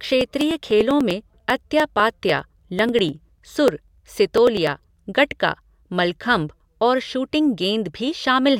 क्षेत्रीय खेलों में अत्या पात्या, लंगड़ी, सुर, सितोलिया, गटका, मल्लाखम्ब और शूटिंग गेंद भी शामिल